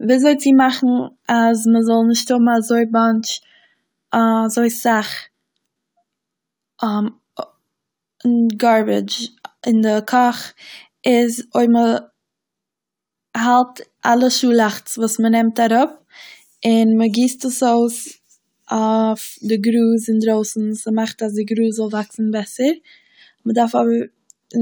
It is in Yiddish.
ווי אזוי צו מאכן אז מ'זאל נישט האבן אזוי באנטש- אזוי סאך גארביטש אין די קאך איז אויב מ'האלט אלע שאלאכץ וואס מ'נעמט אראפ און מ'גיסט עס אויס אויף די גראז אינדרויסן ס'מאכט אז די גראז זאל וואקסן בעסער, מ'דארף אבער,